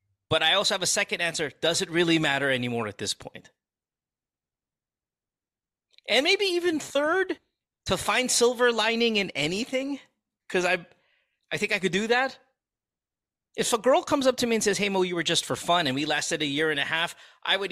But I also have a second answer. Does it really matter anymore at this point? And maybe even third, to find silver lining in anything, because I, I think I could do that. If a girl comes up to me and says, "Hey Mo, you were just for fun," and we lasted a year and a half, I would